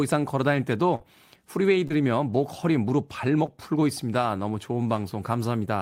이상 걸어 다닐 때도 프리웨이 들으면 목, 허리, 무릎, 발목 풀고 있습니다. 너무 좋은 방송 감사합니다.